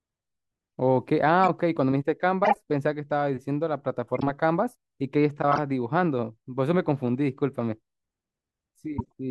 Ok, ah, ok, cuando me dijiste Canvas, pensaba que estaba diciendo la plataforma Canvas y que ahí estabas dibujando. Por eso me confundí, discúlpame. Sí, sí.